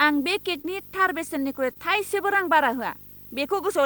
आं बे केकनि थार बेसेननिख्रुइ थायसेबो रां बारा होआ। बेखौ गोसोआव